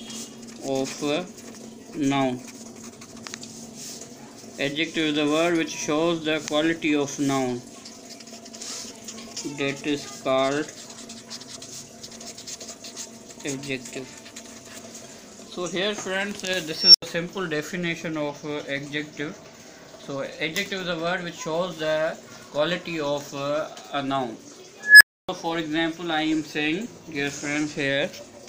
of a noun adjective is a word which shows the quality of noun that is called adjective so here friends uh, a simple definition of uh, adjective so adjective is a word which shows the quality of uh, a noun suppose for example i am saying dear friends here